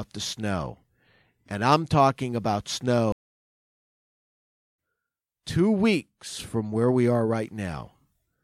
the snow. And I'm talking about snow two weeks from where we are right now.